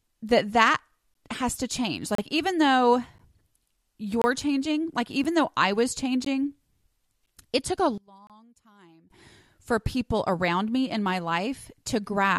that that has to change. Like even though you're changing, like even though I was changing, it took a long time for people around me in my life to grasp